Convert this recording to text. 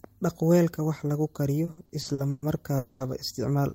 Dhaq weelka wax lagu kariyo isla markaaba isticmaal.